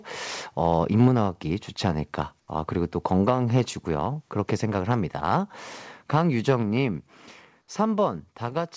어 인문학이 좋지 않을까. 아 그리고 또 건강해지고요. 그렇게 생각을 합니다. 강유정님 3번, 다 같이